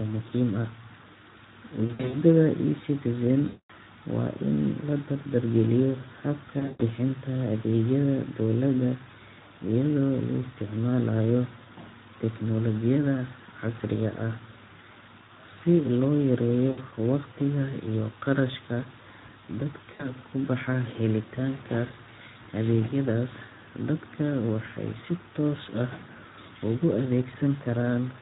muhiim ah. Ujeedada eCitizen waa in la dardar geliyo habka bixinta adeegyada dowladda iyadoo la isticmaalayo tiknoolajiyada casriga ah, si loo yareeyo waqtiga iyo kharashka dadka ku baxa helitaanka adeegyadaas. Dadku waxay si toos ah uga adeegsan karaan